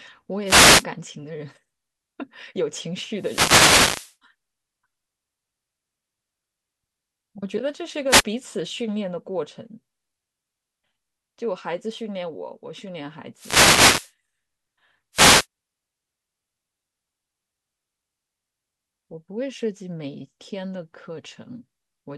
我也是有感情的人，有情绪的人。我觉得这是一个彼此训练的过程。就孩子训练我，我训练孩子。我不会设计每一天的课程，我